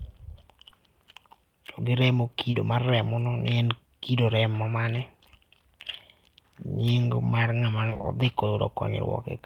to gi remo, kido mar remono obed ni en kido remo mane, nying mar ng'ama ne odhi yudo konyruok e